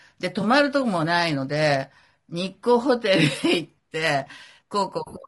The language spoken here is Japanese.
で、泊まるとこもないので、日光ホテルへ行って、こうこうこ